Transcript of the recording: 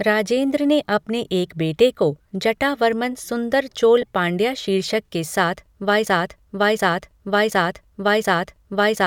राजेंद्र ने अपने एक बेटे को जटावर्मन सुंदर चोल पांड्या शीर्षक के साथ वाइसराय